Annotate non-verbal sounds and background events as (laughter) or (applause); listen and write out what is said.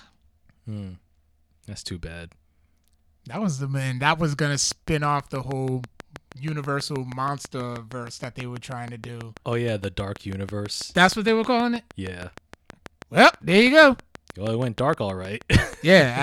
Hmm. That's too bad. That was the man. That was gonna spin off the whole universal monster verse that they were trying to do. Oh yeah, the dark universe. That's what they were calling it? Yeah. Well, there you go. Well, it went dark all right. (laughs) yeah, (laughs)